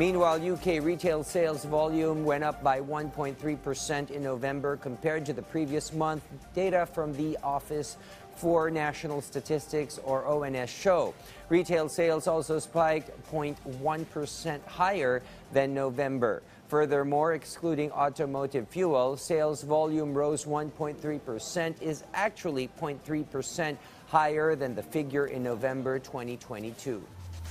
Meanwhile, UK retail sales volume went up by 1.3% in November compared to the previous month, data from the Office for National Statistics or ONS show. Retail sales also spiked 0.1% higher than November. Furthermore, excluding automotive fuel, sales volume rose 1.3% is actually 0.3% higher than the figure in November 2022.